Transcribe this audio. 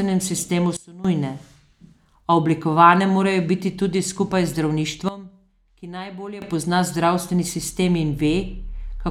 sistemu so nujne, a oblikovane morajo biti skupaj z zdravništvom, ki najbolje pozna zdravstveni sistem in ve,